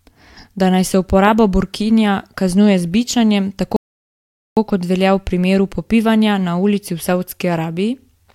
Da naj se uporabo burkinija kaznuje z bičanjem, tako kot to velja v primeru popivanja na ulici v Saudski Arabiji?